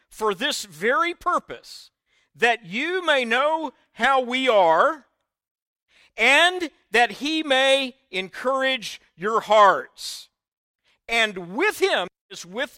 for this very purpose, that you may know how we are, and that he may encourage your hearts. And with him is with